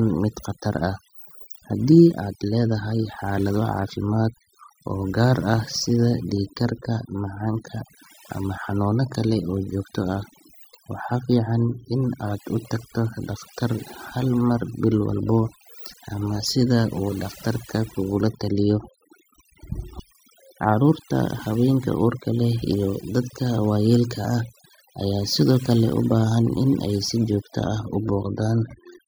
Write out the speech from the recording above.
mid khatar ah. Haddii aad leedahay xaalado caafimaad oo gaar ah sida dhiigkarka, macaanka ama xanuunno kale oo joogto ah, waxaa fiican inaad u tagto dhakhtar hal mar bil walba ama sida uu dhakhtarkaaga kugula taliyo. Caruurta, haweenka uurka leh iyo dadka waayeelka ah ayaa sidoo kale u baahan in ay si joogto ah u booqdaan